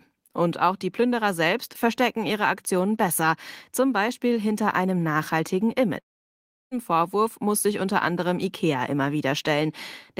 Und auch die Plünderer selbst verstecken ihre Aktionen besser. Zum Beispiel hinter einem nachhaltigen Image. Vorwurf muss sich unter anderem IKEA immer wieder stellen.